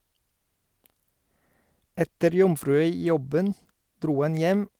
Etter Jomfruøy-jobben dro han hjem